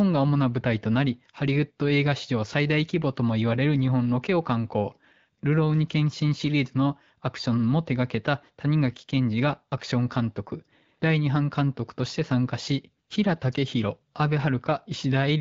本が主な舞台となり、ハリウッド映画史上最大規模とも言われる日本ロケを観光。ルローニケンシンシリーズのアクションも手掛けた谷垣健二がアクション監督、第2版監督として参加し、平武宏、阿部遥、石田絵